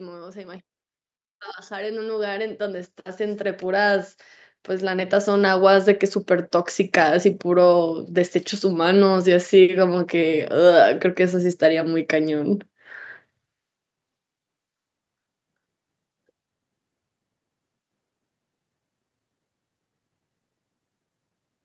o sea, bajar en un lugar en donde estás entre puras, pues la neta son aguas de que súper tóxicas y puro desechos humanos y así, como que ugh, creo que eso sí estaría muy cañón.